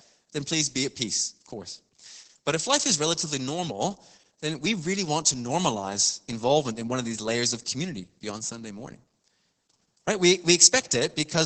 then please be at peace, of course. But if life is relatively normal, then we really want to normalize involvement in one of these layers of community beyond Sunday morning. Right? We, we expect it because